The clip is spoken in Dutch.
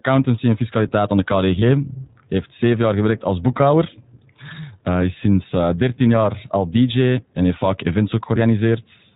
accountancy en fiscaliteit aan de KDG. Heeft zeven jaar gewerkt als boekhouder. Uh, is sinds dertien jaar al DJ en heeft vaak events ook georganiseerd.